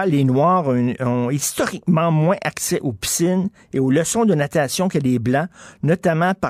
les Noirs ont, historiquement moins accès aux piscines et aux leçons de natation que les Blancs, notamment par